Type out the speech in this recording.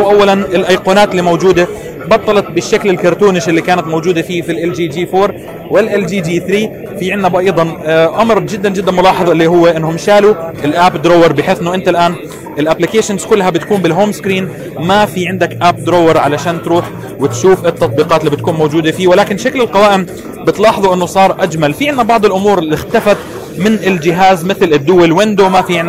اولا الايقونات اللي موجوده بطلت بالشكل الكرتونش اللي كانت موجوده فيه في ال جي جي 4 ال جي جي 3 في عندنا ايضا آه، امر جدا جدا ملاحظ اللي هو انهم شالوا الاب درور بحيث انه انت الان الابلكيشنز كلها بتكون بالهوم سكرين ما في عندك اب درور علشان تروح وتشوف التطبيقات اللي بتكون موجوده فيه ولكن شكل القوائم بتلاحظوا انه صار اجمل في عندنا بعض الامور اللي اختفت من الجهاز مثل الدول ويندو ما في عندنا